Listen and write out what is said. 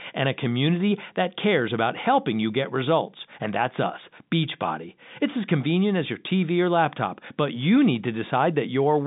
and a community that cares about helping you get results. And that's us, Beachbody. It's as convenient as your TV or laptop, but you need to decide that you're